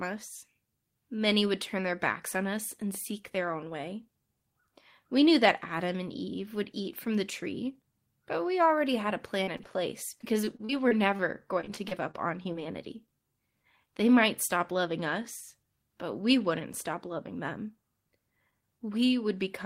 us. Many would turn their backs on us and seek their own way. We knew that Adam and Eve would eat from the tree, but we already had a plan in place because we were never going to give up on humanity. They might stop loving us, but we wouldn't stop loving them. We would become